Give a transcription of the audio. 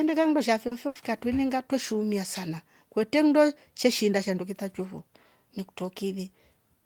kaenda kangu shafionfo fikatunenga tweshuumia sana kwete mndwe che shinda shandu kitwatwevo ni kutokile